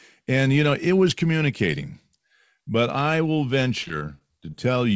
And, you know, it was communicating. But I will venture to tell